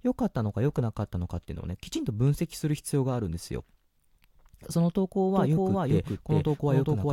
良かったのか良くなかったのかっていうのをね、きちんと分析する必要があるんですよ。その投稿は良くて、この投稿は良くなか